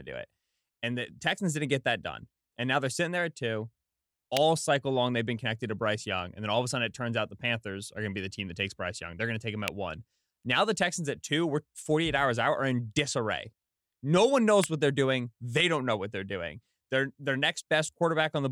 do it, and the Texans didn't get that done. And now they're sitting there at two. All cycle long, they've been connected to Bryce Young, and then all of a sudden, it turns out the Panthers are going to be the team that takes Bryce Young. They're going to take him at one. Now the Texans at two, we're 48 hours out, are in disarray. No one knows what they're doing. They don't know what they're doing. Their their next best quarterback on the